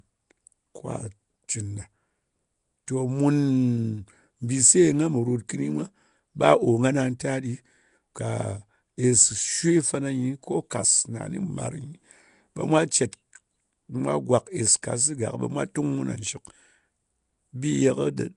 kwà cɨn ɗa. To mun, mbìse nga pò ròt kɨni mwa, ba kò ngana ta ɗi. Kà ès shwe fana nyi, ko kàs ne gha ni mu màr nyi, ɓe mwa cèt. Mwa gwàk ès kàsɨ gak ɓe mwa tung mun nàn shɨk. Bi ye,